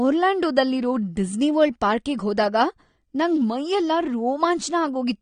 ಒರ್ಲ್ಯಾಂಡೊದಲ್ಲಿರೋ Disney World ಪಾರ್ಕಿಗ್ ಹೋದಾಗ ನಂಗ್ ಮೈಯೆಲ್ಲ ರೋಮಾಂಚ್ನ ಆಗೋಗಿತ್ತು.